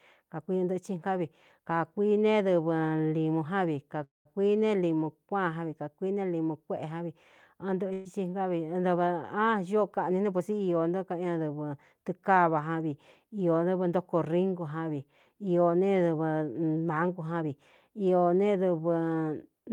kākui ɨn ndɨ̄chɨ ngá vi kākuii ne dɨvɨ limu ján vi kākuii ne limu kuáan ján vi kākuii ne limu kuéꞌe ján vi ɨn ntɨthi i ná viɨv á ñío kaꞌni né puesi iō ntó kꞌan ña dɨvɨ̄ tikáva ján vi iō dɨvɨ ntóko ringu ján vi iō ne dɨvɨmāngu ján vi iō ne dɨvɨ